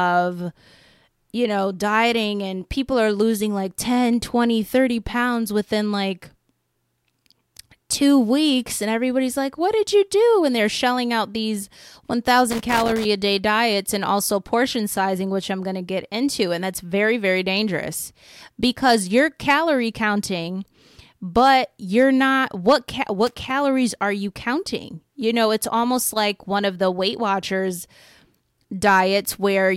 of you know dieting and people are losing like 10 20 30 pounds within like two weeks and everybody's like what did you do and they're shelling out these 1000 calorie a day diets and also portion sizing which i'm going to get into and that's very very dangerous because you're calorie counting but you're not what ca- what calories are you counting you know it's almost like one of the weight watchers diets where